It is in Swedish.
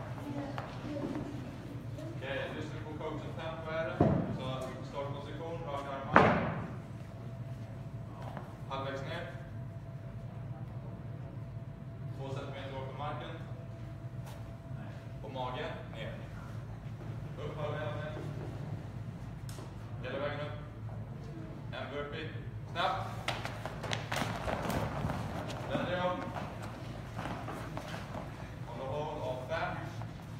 Okej, okay, lyssna på coachens tempo här. Så startposition, raka armar. Halvvägs ner. Två centimeter bakom marken. På magen, ner. Upp halvvägs. Hela vägen upp. En burpee. Snabbt.